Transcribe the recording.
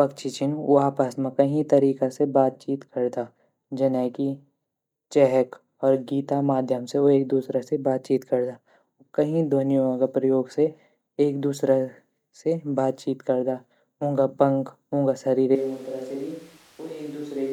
पक्षी छीन ऊ आपस म कई तरीक़ा से बातचीत करदा जने की चेहक और गीत आ माध्यम से ऊ एक दूसरा से बातचीत करदा ऊ कई ध्वनियों ग प्रयोग से एक दूसरा से बातचीत करदा ऊँगा पंख ऊँगा शरीर रे मुद्रा से भी ऊ एक दूसरे गी